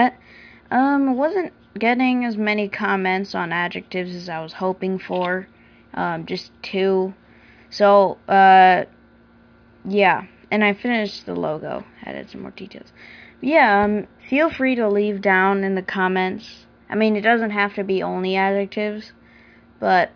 that. Um, wasn't getting as many comments on adjectives as I was hoping for. Um, just two. So, uh, yeah. And I finished the logo, added some more details. Yeah, um, feel free to leave down in the comments. I mean, it doesn't have to be only adjectives, but,